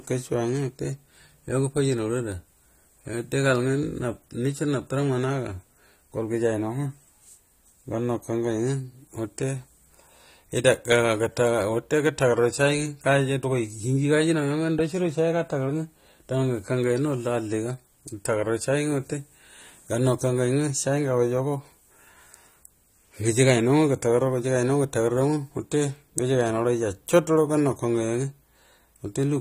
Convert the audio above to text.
al gashua gyla nol gashua ngwa nduco nabtenduco nabteram nganaga gajangwa gannaw kangai ngwə water gətagərraw shayii gaji dugway hienjie gajinaw yungwə naco guno shay gatagera dan gwə yungwə naco guəro shey gatagers dan gwə kangay noi lə alli ga gətəgar yau. Shayi wate shayi ga gou yogo gəja gaunau gətə gəraw gəja gau naw ngwə gəte garrw gannaw kangai angwə wude lagu